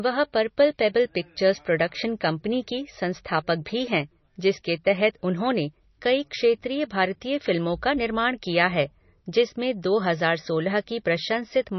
वह Purple Pebble Pictures production company की संस्थापक भी हैं, जिसके तहत उन्होंने कई क्षेत्रीय भारतीय फिल्मों का निर्माण किया है, जिसमें दो हजार सोलह की प्रशंसित